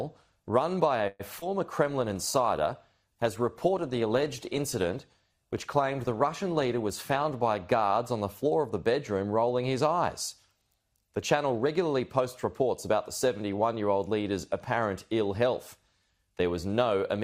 run by a former Kremlin insider has reported the alleged incident, which claimed the Russian leader was found by guards on the floor of the bedroom rolling his eyes. The channel regularly posts reports about the 71 year old leader's apparent ill health. There was no